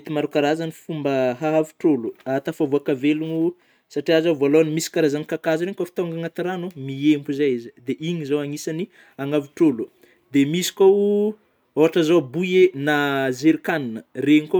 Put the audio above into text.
maro karazagny fomba ahavotr'ôlô, ahatafavoaka-velono satrià zao vôalohany misy karazagna kakazo reny kôfa tônga agnaty rano miempo zey izy, dia iny zao anisany hanavotr'olo, dia misy kaoh ôhatry zao bouillet na zerikanina; reigny koa